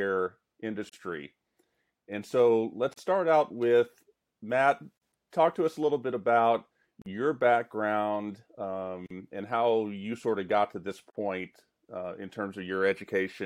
industry. And so let's start out with Matt. Talk to us a little bit about your background um, and how you sort of got to this point uh, in terms of your education